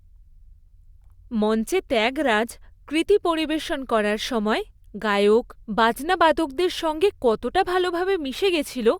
মঞ্চে ত্যাগরাজ কৃতি পরিবেশন করার সময়, গায়ক বাজনা বাদকদের সঙ্গে কতটা ভালভাবে মিশে গেছিল,